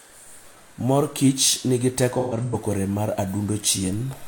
Mor Kichnigi teko mar duoko rem mar adundo chien.